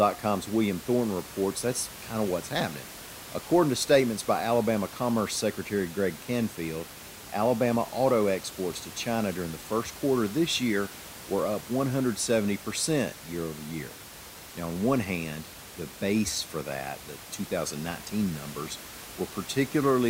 AL.com's William Thornton reports that's kind of what's happening. According to statements by Alabama Commerce Secretary Greg Canfield, Alabama auto exports to China during the first quarter this year were up 170% year over year. Now, on one hand, the base for that, the 2019 numbers, were particularly